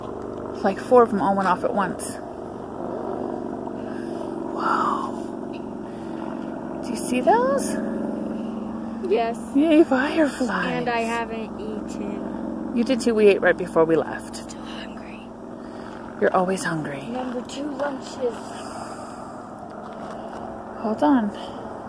like four of them all went off at once. Wow. Do you see those? Yes. Yay, fireflies. And I haven't eaten. You did too. We ate right before we left. Still hungry. You're always hungry. Number two lunches. Hold on.